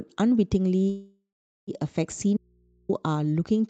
unwittingly affect seniors who are looking